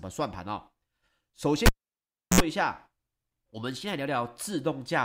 么算盘哦。首先一下，我们先来聊聊自动驾